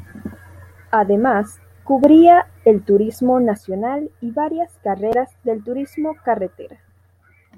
Además cubría el Turismo Nacional y varias carreras del Turismo Carretera.